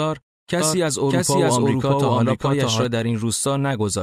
کسی از اروپا و آمریکا تا حالا پایش را در این روستا نگذاشته